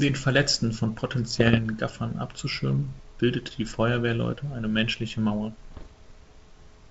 den Verletzten von potenziellen Gaffern abzuschirmen, bildeten die Feuerwehrleute eine menschliche Mauer.